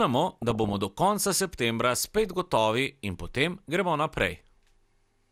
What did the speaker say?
da bomo do konca septembra spet gotovi in potem gremo naprej.